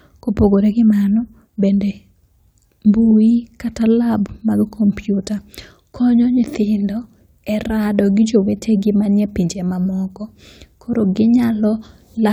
Kopogore gi mano bende mbui kata lab mar kompiuta konyo nyithindo e rado gi jowetegi manie pinje mamoko koro ginyalo